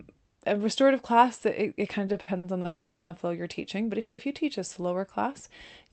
a restorative class, it, it kind of depends on the flow you're teaching. But if you teach a slower class,